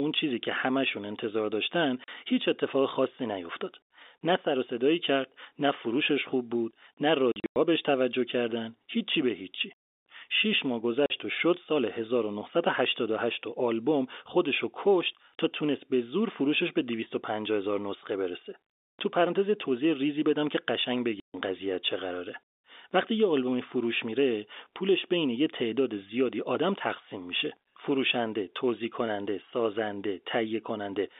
اون چیزی که همشون انتظار داشتن هیچ اتفاق خاصی نیفتاد نه سر و صدایی کرد نه فروشش خوب بود نه رادیوها بهش توجه کردن هیچی به هیچی 6 ماه گذشت و شد سال 1988 و آلبوم خودشو کشت تا تونست به زور فروشش به 250 هزار نسخه برسه. تو پرانتز توضیح ریزی بدم که قشنگ بگیرین قضیه چه قراره. وقتی یه آلبوم فروش میره پولش بین یه تعداد زیادی آدم تقسیم میشه فروشنده، توضیح کننده، سازنده، تهیه کننده،